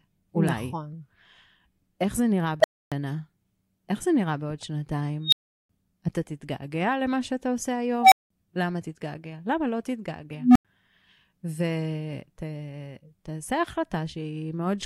אולי. נכון. איך זה נראה שנה? איך זה נראה בעוד שנתיים? אתה תתגעגע למה שאתה עושה היום? למה תתגעגע? למה לא תתגעגע? ותעשה ות, החלטה שהיא מאוד